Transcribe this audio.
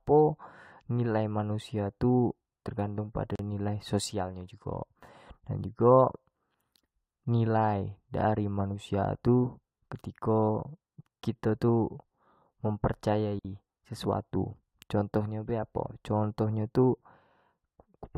kenapo nilai manusio tu tergantung pado niali social nyo jugo dan jugo nilai dari manusia tu ketiko kito tu mempercayai sesuatu, contoh nyo bae apo, contoh nyo tu